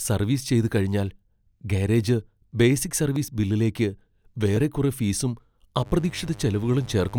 Service ചെയ്തുകഴിഞ്ഞാൽ garage basic service ബില്ലിലേക്ക് വേറെ കുറെ ഫീസും അപ്രതീക്ഷിത ചെലവുകളും ചേർക്കുമോ?